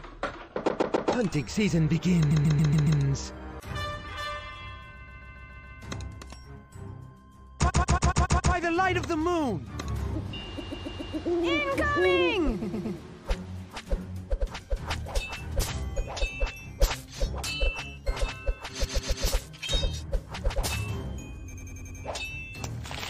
hunting season begins. By the light of the moon! Incoming!